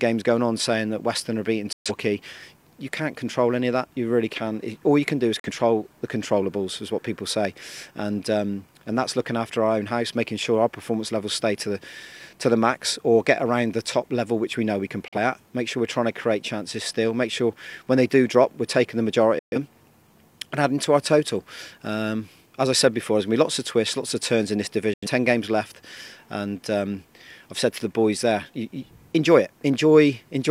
game's going on saying that Weston are beating Torquay, you can't control any of that. You really can. All you can do is control the controllables, is what people say, and um, and that's looking after our own house, making sure our performance levels stay to the to the max or get around the top level which we know we can play at. Make sure we're trying to create chances still. Make sure when they do drop, we're taking the majority them and adding to our total. Um, as I said before, there's going to be lots of twists, lots of turns in this division. Ten games left, and um, I've said to the boys there, you, you enjoy it. Enjoy enjoy